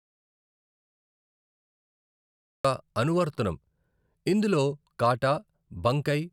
అనువర్తనం, ఇందులో కాటా, బంకై,